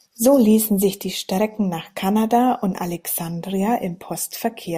So ließen sich die Strecken nach Kanada und Alexandria im Postverkehr